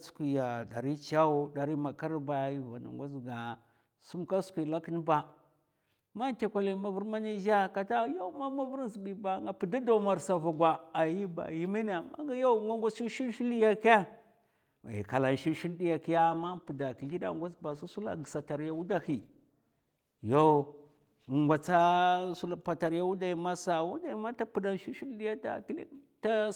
skwi dari chaw, dari makar ba a vana ngoz ga samka skwi lak nba man tèkwèlai mavar mana zhè kata man mavar azbi nga pda dawmaras a vogwa ayi ba yi mènè ay yawa man nga ngwats shulshul diya kè ai kala shulshul diya kè ma pda klèth a ngoz ba sa sula gsata riya a wudahi yaw in ngwatsa a patari a wudai masa, wudai masa manta pda shulshul diya klèng ta